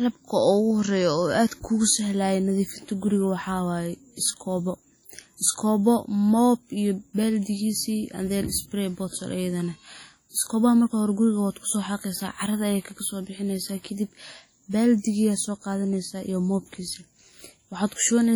Qalabka ogu horeya oo aad kugu sahlaya nadhiifinta guriga waxawaye iskobo, iskobo mob iyo baldigiisi and then sprayer bottle ayadana, iskobaha marka hore guriga wad kuso xaqeeysa caarada ayad iskagasoo bixineysaa marka kadib baldigii ayad soo qadeysaa iyo mobkiisi, waxad kushabaneysa